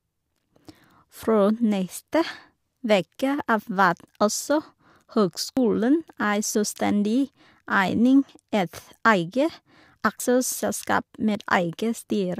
Frå neste veke av vert altså høgskulen ei sjølvstendig eining, eit eige aksjeselskap med eige styre.